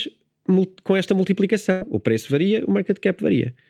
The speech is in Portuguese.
com esta multiplicação. O preço varia, o market cap varia.